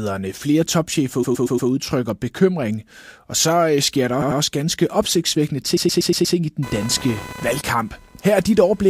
Flere topchefer udtrykker bekymring. Og så øh, sker der også ganske opsigtsvækkende ting i den danske valgkamp. Her er dit overblik